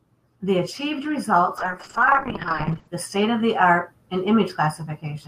The achieved results are far behind the state-of-the-art in image classification.